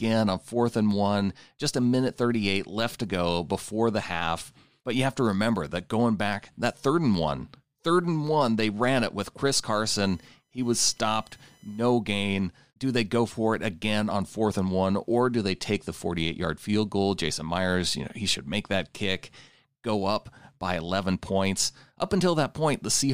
again on fourth and one, just a minute 38 left to go before the half. But you have to remember that going back, that third and one, third and one, they ran it with Chris Carson. He was stopped, no gain. Do they go for it again on fourth and one, or do they take the 48 yard field goal? Jason Myers, you know, he should make that kick, go up by 11 points. Up until that point, the